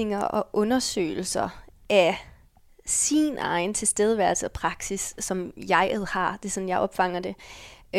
og undersøgelser af sin egen tilstedeværelse og praksis, som jeg har. Det er sådan, jeg opfanger det.